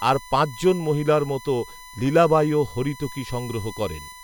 আর পাঁচজন মহিলার মতো, লীলাবাঈও হরীতকী সংগ্রহ করেন।